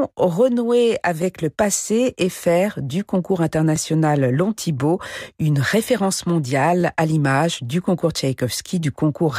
renouer avec le passé et faire du concours international Long-Thibault une référence mondiale à l'image du concours Tchaïkovski, du concours